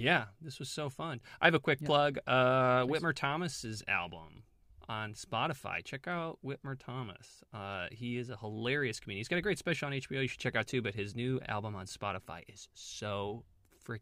Yeah, this was so fun. I have a quick yeah. plug. Uh, Whitmer Thomas's album on Spotify. Check out Whitmer Thomas. Uh, he is a hilarious comedian. He's got a great special on HBO you should check out too, but his new album on Spotify is so